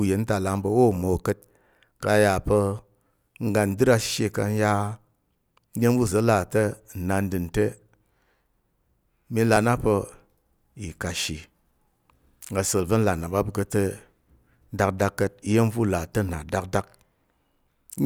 uyen ta là a mi pa̱ o'o mmawo ka̱t. Ka a ya pa̱ ngga n dər ashishe ka n ya iya̱m va̱ uza̱ là te nnandər te, mi là a na pa̱ ikashi. Asa̱l va̱ n là nnap a ɓu ko te dakdak ka̱t iya̱m va̱ u là te nna dakdak.